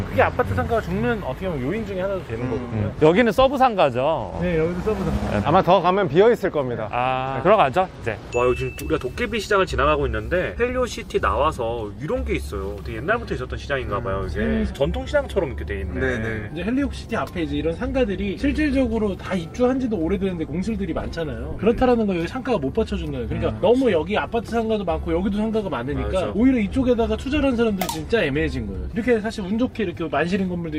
그게 아파트 상가가 죽는 어떻게 보면 요인 중에 하나도 되는 음. 거거든요. 음. 여기는 서브 상가죠. 네, 여기도 서브 상가. 네, 아마 더 가면 비어 있을 겁니다. 아, 네, 들어가죠. 이제. 와 요즘 우리가 도깨비 시장을 지나가고 있는데 헬리오시티 나와서 이런 게 있어요. 되게 옛날부터 있었던 시장인가 봐요. 음. 이게 전통 시장처럼 이렇게 돼 있네. 네네. 네. 이제 헬리오시티 앞에 이제 이런 상가들이 실질적으로 다 입주한지도 오래됐는데 공실들이 많잖아요. 그렇다라는 거 여기 상가가 못 받쳐주는 거예요. 그러니까 너무 그렇죠. 여기 아파트 상가도 많고 여기도 상가가 많으니까 아 오히려 이쪽에다가 투자한 를 사람들이 진짜 애매해진 거예요. 이렇게 사실 운 좋게 이렇게 그 만실인 건물들이